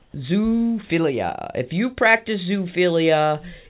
Zoophilia. If you practice zoophilia,